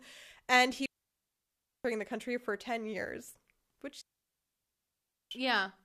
and he entering the country for 10 years, which Yeah.